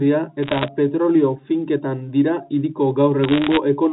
eta petrolio-finketa dira hiriko gaur egungo